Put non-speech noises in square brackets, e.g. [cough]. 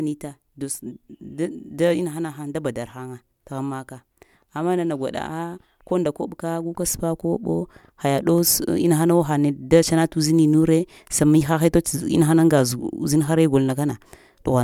tsanita [hesitation] da da inaha mahan da badar har ta ghan maka amma nana gwaɗa aah ko a kobka guka spa koɓo ha-yad ɗow sə inahanawo ha neɗ da tsana t uzinure sa mihahe toh'ts inahana aŋga uznhare guilnakana